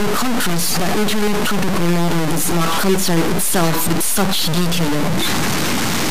In contrast, the Internet Protocol model does not concern itself with such detail.